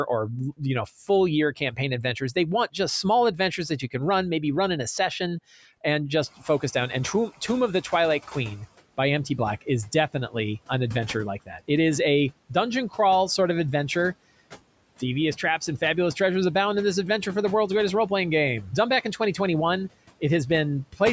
or you know full year campaign adventures. They want just small adventures that you can run, maybe run in a session and just focus down. And Tomb, Tomb of the Twilight Queen by MT Black is definitely an adventure like that. It is a dungeon crawl sort sort of adventure. Devious traps and fabulous treasures abound in this adventure for the world's greatest role-playing game. Done back in 2021, it has been